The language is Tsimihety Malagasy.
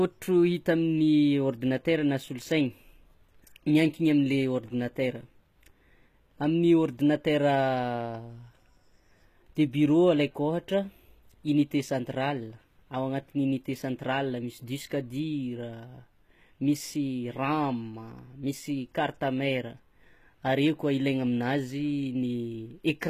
fôtotro hita amin'ny ordinateur na solosaigny miankigny amy le ordinateur amin'ny ordinateur de bureau alaiky ohatra: unité centrale, ao agnatin'ny unité centrale misy disque dur a, misy ram an, misy carte mère ary eo koa ilaigny aminazy ny